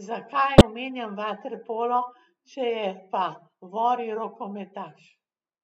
Zakaj omenjam vaterpolo, če je pa Vori rokometaš?